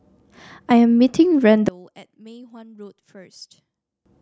I am meeting Randal at Mei Hwan Road first